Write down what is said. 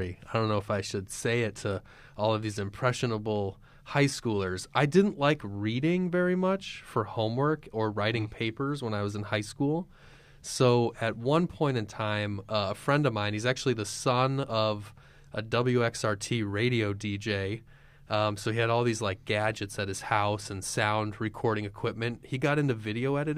I don't know if I should say it to all of these impressionable high schoolers. I didn't like reading very much for homework or writing mm. papers when I was in high school. So at one point in time, uh, a friend of mine, he's actually the son of a WXRT radio DJ um, so he had all these like gadgets at his house and sound recording equipment. He got into video